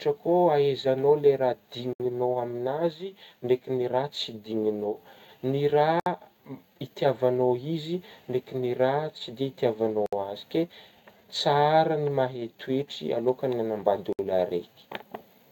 ko ahaizagnao le raha digninao amin'azy ndraiky ny raha tsy digninao, ny raha m-hitiavagnao izy ndraiky ny raha tsy de hitiavagnao azy ke tsara ny mahay toetry alôkagny anambady ôlogna araiky.